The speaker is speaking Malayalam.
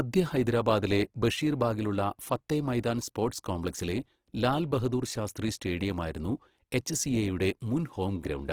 മദ്ധ്യ ഹൈദരാബാദിലെ ബഷീർബാഗിലുള്ള ഫത്തേ മൈദാൻ സ്പോർട്സ് കോംപ്ലക്സിലെ ലാൽ ബഹദൂർ ശാസ്ത്രി സ്റ്റേഡിയമായിരുന്നു എച്ച്സിഎയുടെ മുൻ ഹോം ഗ്രൗണ്ട്.